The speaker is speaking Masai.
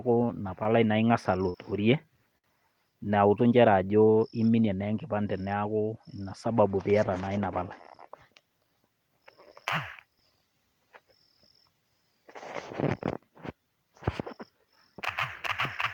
neaku ina palai ing'as alotorie, nautu injere ajo iminie enkipande neaku ina sababu peata naa ina palai.